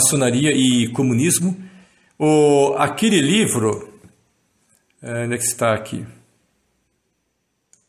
maçonaria e comunismo. O, aquele livro, é, onde é que está aqui?